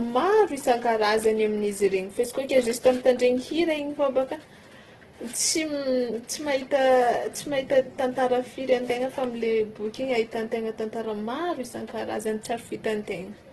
maro isan-karazany amin'izy regny fa izy kôa ke justa mitandregny hira igny koa baka tsy m- tsy mahita tsy mahita tantara firy an-tegna fa am'le boky igny ahitan-tegna tantara maro isan-karazany tsary fahitran-tegna.